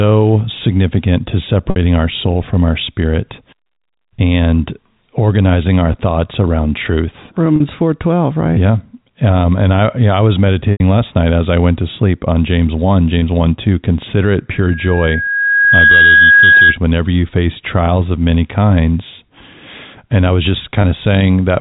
so significant to separating our soul from our spirit and organizing our thoughts around truth. Romans 4:12, right? Yeah. Um, and I, yeah, I was meditating last night as I went to sleep on James 1, James 1 2. Consider it pure joy my brothers and sisters, whenever you face trials of many kinds. And I was just kind of saying that